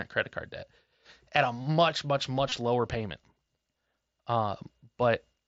credit card debt at a much, much, much lower payment. Uh, but